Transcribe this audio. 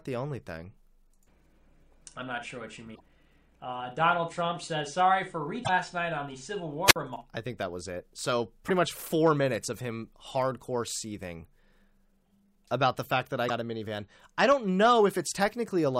the only thing. I'm not sure what you mean. Uh, Donald Trump says, sorry for reaching last night on the Civil War remark. I think that was it. So, pretty much four minutes of him hardcore seething about the fact that I got a minivan. I don't know if it's technically a